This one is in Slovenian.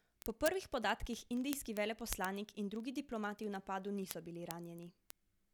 Po prvih podatkih indijski veleposlanik in drugi diplomati v napadu niso bili ranjeni.